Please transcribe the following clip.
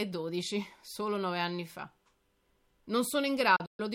2012, solo nove anni fa. Non sono in grado, ve lo dico